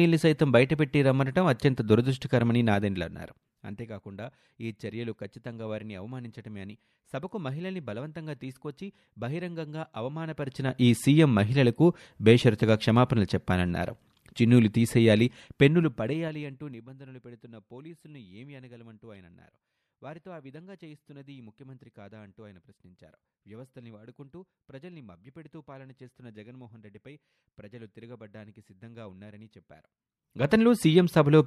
సైతం బయటపెట్టి రమ్మనటం అత్యంత దురదృష్టకరమని నాదెండ్లన్నారు అంతేకాకుండా ఈ చర్యలు ఖచ్చితంగా వారిని అవమానించటమే అని సభకు మహిళల్ని బలవంతంగా తీసుకొచ్చి బహిరంగంగా అవమానపరిచిన ఈ సీఎం మహిళలకు బేషరతుగా క్షమాపణలు చెప్పానన్నారు చిన్నులు తీసేయాలి పెన్నులు పడేయాలి అంటూ నిబంధనలు పెడుతున్న పోలీసులను ఏమి అనగలమంటూ ఆయన అన్నారు వారితో ఆ విధంగా చేయిస్తున్నది ఈ ముఖ్యమంత్రి కాదా అంటూ ఆయన ప్రశ్నించారు వ్యవస్థల్ని వాడుకుంటూ ప్రజల్ని మభ్యపెడుతూ పాలన చేస్తున్న జగన్మోహన్ రెడ్డిపై ప్రజలు తిరగబడ్డానికి సిద్ధంగా ఉన్నారని చెప్పారు గతంలో సీఎం సభలో